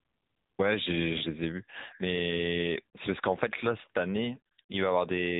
Ouais, j'ai- je les ai vus. Mais c'est parce qu'en fait, là, cette année, il va y avoir des,